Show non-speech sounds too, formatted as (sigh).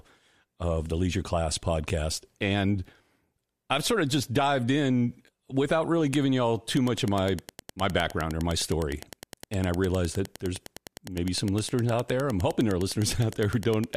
of the Leisure Class podcast. And I've sort of just dived in without really giving y'all too much of my, my background or my story. And I realized that there's maybe some listeners out there. I'm hoping there are listeners (laughs) out there who don't